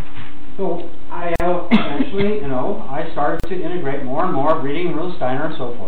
So I uh, eventually, you know, I started to integrate more and more, reading Rudolf Steiner and so